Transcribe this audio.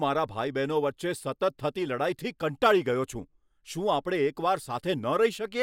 મારા ભાઈ બહેનો વચ્ચે સતત થતી લડાઈથી કંટાળી ગયો છું. શું આપણે એક વાર સાથે ન રહી શકીએ?